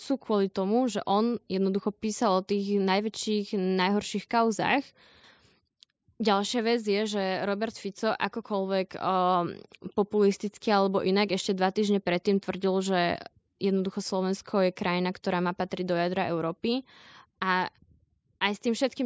kvôli tomu, že on jednoducho písal o tých najväčších, najhorších kauzách. Ďalšia vec je, že Robert Fico akokoľvek populisticky alebo inak ešte dva týždne predtým tvrdil, že jednoducho Slovensko je krajina, ktorá má patriť do jadra Európy a aj s tým všetkým,